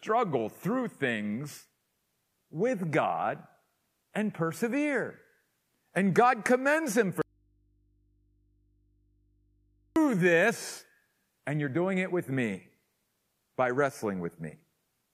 struggle through things with God and persevere. And God commends him for through this, and you're doing it with me by wrestling with me.